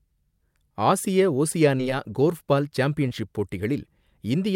ஆசிய Oceania korfball championship போட்டிகளில் India